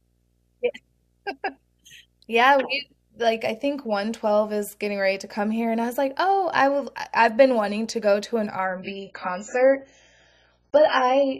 Yeah, Yeah, we like I think 112 is getting ready to come here and I was like, "Oh, I will I- I've been wanting to go to an R&B concert But I